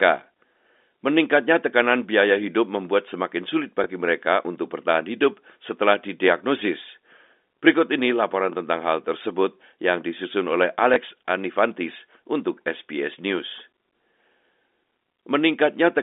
mereka. Meningkatnya tekanan biaya hidup membuat semakin sulit bagi mereka untuk bertahan hidup setelah didiagnosis. Berikut ini laporan tentang hal tersebut yang disusun oleh Alex Anifantis untuk SBS News. Meningkatnya